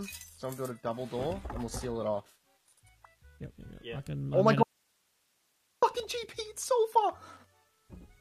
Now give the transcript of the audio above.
Someone build a double door, and we'll seal it off. Yep, yep, yep. Yeah. I can, I oh my god, fucking GP! It's so far.